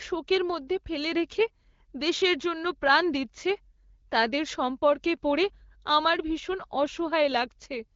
শোকের মধ্যে ফেলে রেখে দেশের জন্য প্রাণ দিচ্ছে তাদের সম্পর্কে পড়ে আমার ভীষণ অসহায় লাগছে।